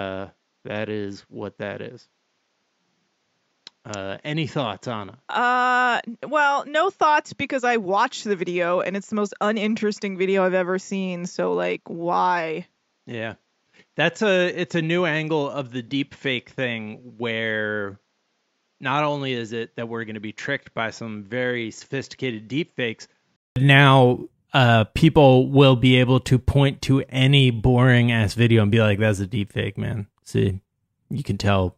Uh, that is what that is. Uh, any thoughts, Anna? Uh, well, no thoughts because I watched the video and it's the most uninteresting video I've ever seen. So, like, why? Yeah, that's a it's a new angle of the deep fake thing where not only is it that we're going to be tricked by some very sophisticated deepfakes, but now uh, people will be able to point to any boring ass video and be like, "That's a deepfake, man." See, you can tell